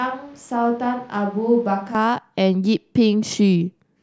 Khiang Sultan Abu Bakar and Yip Pin Xiu